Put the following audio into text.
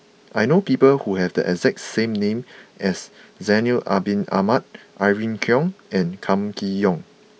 I know people who have the exact name as Zainal Abidin Ahmad Irene Khong and Kam Kee Yong